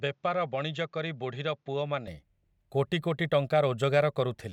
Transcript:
ବେପାର ବଣିଜ କରି ବୁଢ଼ୀର ପୁଅମାନେ, କୋଟି କୋଟି ଟଙ୍କା ରୋଜଗାର କରୁଥିଲେ